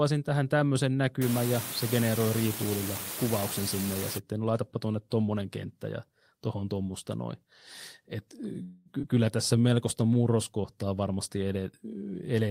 tähän tämmöisen näkymän, ja se generoi riituulilla kuvauksen sinne, ja sitten laitapa tuonne tommonen kenttä, ja tuohon tuommoista noin. Et kyllä tässä melkoista murroskohtaa varmasti